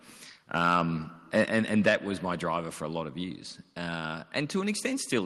Um, and, and, that was my driver for a lot of years. Uh, and to an extent still